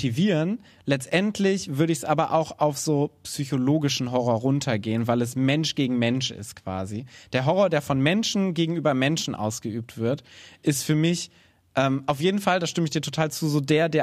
motivieren. Letztendlich würde ich es aber auch auf so psychologischen Horror runtergehen, weil es Mensch gegen Mensch ist quasi. Der Horror, der von Menschen gegenüber Menschen ausgeübt wird, ist für mich ähm, auf jeden Fall, da stimme ich dir total zu, so der, der